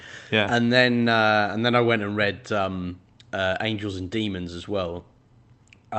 Yeah. And then uh, and then I went and read um, uh, Angels and Demons as well.